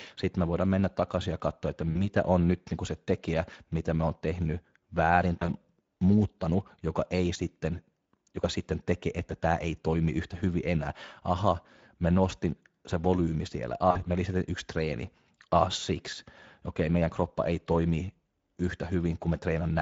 Sitten me voidaan mennä takaisin ja katsoa, että mitä on nyt niin se tekijä, mitä me on tehnyt väärin tai muuttanut, joka ei sitten joka sitten tekee, että tämä ei toimi yhtä hyvin enää. Aha, mä nostin se volyymi siellä. Ah, mä lisätin yksi treeni. Ah, siksi. Okei, okay, meidän kroppa ei toimi yhtä hyvin, kun me treenan